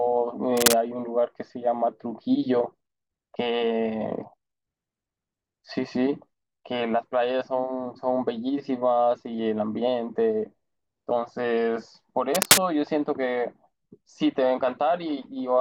eh, hay un lugar que se llama Trujillo, que Sí, sí, que las playas son, son bellísimas y el ambiente. Entonces, por eso yo siento que sí te va a encantar y, y